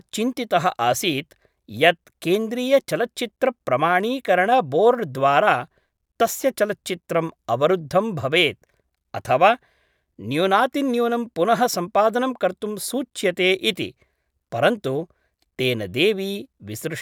चिन्तितः आसीत् यत् केन्द्रीयचलच्चित्रप्रमाणीकरणबोर्ड्द्वारा तस्य चलच्चित्रम् अवरुद्धं भवेत्, अथवा न्यूनातिन्यूनं पुनः सम्पादनं कर्तुं सूच्यते इति, परन्तु तेन देवी विसृष्टा।